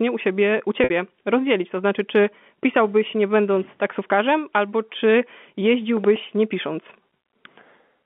u siebie, u ciebie rozdzielić to znaczy, czy pisałbyś nie będąc taksówkarzem, albo czy jeździłbyś nie pisząc?